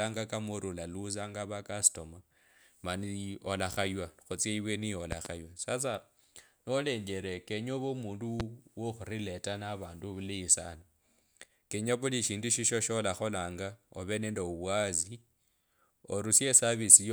kama ori olalusnga makastoma mani olakhaywa khutsia ivwenu iyo olakhaywa sasa nolenjerekenye mundu wo khurileta na vandu vulayi sana kenya vuli eshindu shisho shokholanga ove nende uwasi orusie esavisi yiyo